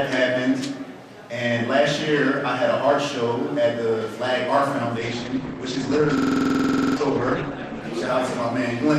happened. And last year, I had an art show at the Flag Art Foundation, which is literally door. Shout out to my man